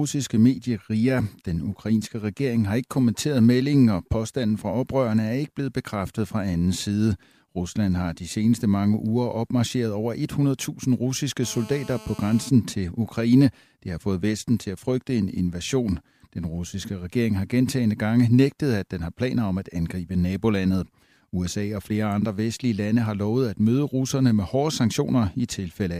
russiske medie RIA. Den ukrainske regering har ikke kommenteret meldingen, og påstanden fra oprørerne er ikke blevet bekræftet fra anden side. Rusland har de seneste mange uger opmarcheret over 100.000 russiske soldater på grænsen til Ukraine. Det har fået Vesten til at frygte en invasion. Den russiske regering har gentagende gange nægtet, at den har planer om at angribe nabolandet. USA og flere andre vestlige lande har lovet at møde russerne med hårde sanktioner i tilfælde